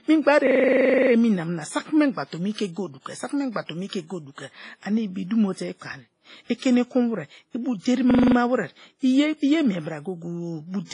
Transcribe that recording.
mingba a emi namina saki mengba saki mengba tomi i ke go dugai saki mengba tomi i ke go dugai ane ibi dumo te i kon ye. I kini kun we̱re̱ i bu iderima we̱re̱ i ye mie bra goge-e bu